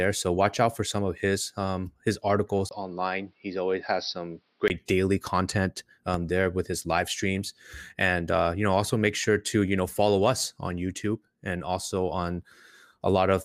there. So watch out for some of his um, his articles online. He's always has some great daily content um, there with his live streams, and uh, you know also make sure to you know follow us on YouTube and also on a lot of